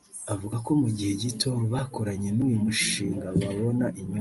avuga ko mu gihe gito bakoranye n’uyu mushinga babona inyungu